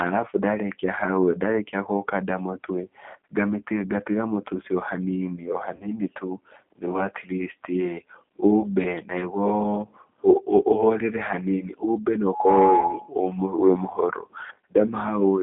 arabu ndarĩkia hau-ĩ, ndarĩkia gũkanda mũtu-ĩ, ngatiga mũtu ũcio hanini, o hanini tu nĩguo at least ĩ umbe na nĩguo ũhorere hanini umbe na ũkorwo wĩmũhoro. Ndaima hau-ĩ,